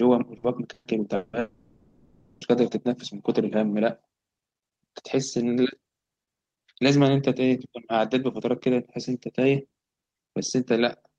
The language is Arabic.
جوه جواك مكركب وتعبان قادر تتنفس من كتر الهم لا تحس ان لا- لازم ان انت تايه تكون عديت بفترات كده تحس انت تايه بس انت لا